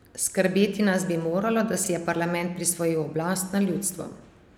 Skrbeti nas bi moralo, da si je parlament prisvojil oblast nad ljudstvom.